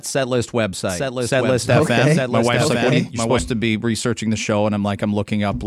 setlist website, setlist okay. FM. My wife's like, what are you, you're supposed to be researching the show. And I'm like, I'm looking up